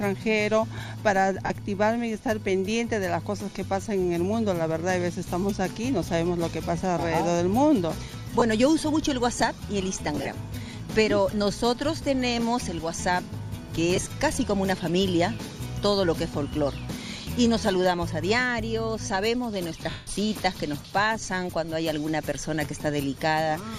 extranjero, para activarme y estar pendiente de las cosas que pasan en el mundo. La verdad, a veces estamos aquí y no sabemos lo que pasa alrededor del mundo. Bueno, yo uso mucho el WhatsApp y el Instagram, pero nosotros tenemos el WhatsApp que es casi como una familia, todo lo que es folclore y nos saludamos a diario, sabemos de nuestras cositas que nos pasan, cuando hay alguna persona que está delicada,